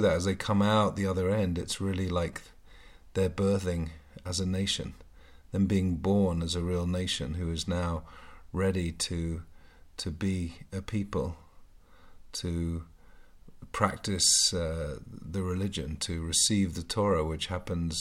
that, as they come out the other end, it's really like their birthing as a nation, them being born as a real nation who is now ready to to be a people, to practice uh, the religion, to receive the Torah, which happens